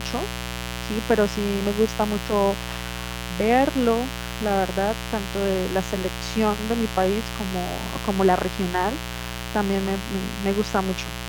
mucho, sí, pero sí me gusta mucho verlo, la verdad, tanto de la selección de mi país como, como la regional, también me, me, me gusta mucho,